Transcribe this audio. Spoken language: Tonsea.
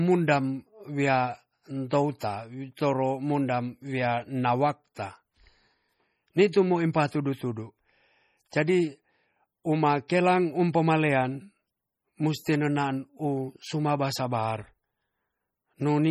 untoromundam wea ntouta toro mundam wia nawakta nitu mo empa tudu-tudu jadi umakela umpomalean musti nenan u suma basabar noni